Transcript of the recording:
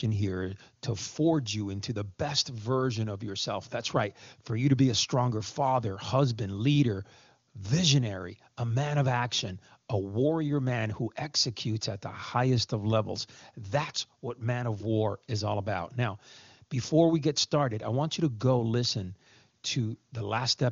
here to forge you into the best version of yourself. That's right, for you to be a stronger father, husband, leader, visionary, a man of action, a warrior man who executes at the highest of levels. That's what Man of War is all about. Now, before we get started, I want you to go listen to the last